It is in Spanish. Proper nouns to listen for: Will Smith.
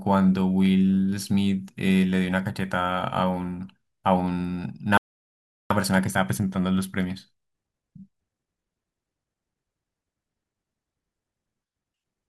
cuando Will Smith eh, le dio una cacheta a un, a un- una persona que estaba presentando los premios.